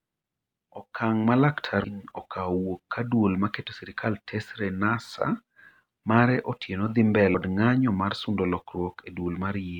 Okang' ma laktar Matin okawo owuok ka duol ma keto sirikal tesre NASA ,mare Otieno dhi mbele kod ng'anyo mar sundo lokwruok e duol mar